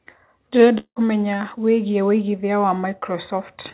ndĩreda kũmenya wĩigie wĩigĩthĩa wa Microsoft